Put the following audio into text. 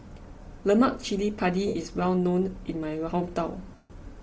Lemak Cili Padi is well known in my hometown